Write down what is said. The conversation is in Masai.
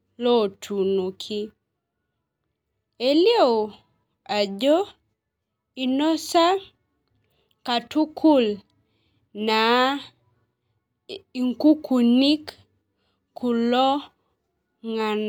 lotunoki. Elio ajo inosa katukul inkukunik kulo